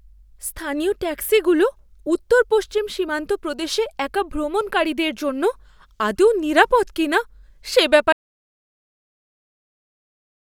স্থানীয় ট্যাক্সিগুলো উত্তর পশ্চিম সীমান্ত প্রদেশে একা ভ্রমণকারীদের জন্য আদৌ নিরাপদ কিনা সে ব্যাপারে